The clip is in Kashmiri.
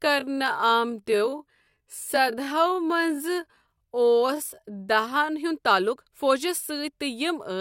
کرنہٕ آمتٮ۪و سداہو منٛزٕ اوس دہن ہنٛد تعلق فوجس سٕتۍ تہٕ یم ٲسۍ سٮ۪ٹھاہ تعدادس منٛز